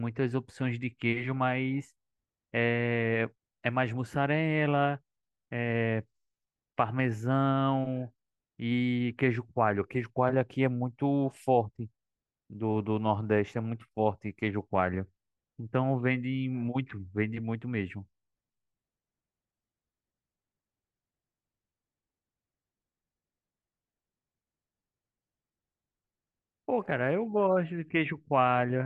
muitas opções de queijo, mas é, é mais mussarela, é parmesão e queijo coalho. Queijo coalho aqui é muito forte, do, do Nordeste é muito forte queijo coalho. Então vende muito, vende muito mesmo. Pô, cara, eu gosto de queijo coalho.